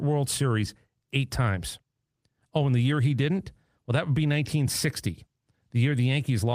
World Series eight times. Oh, and the year he didn't? Well, that would be 1960, the year the Yankees